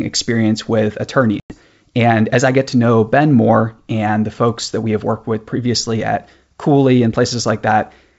experience with attorneys. And as I get to know Ben more and the folks that we have worked with previously at Cooley and places like that,